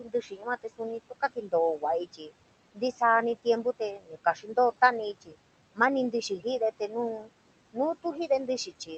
tu kakentoo vaii chii ntísaani tiempo te ni nuu tu jide ntixii chii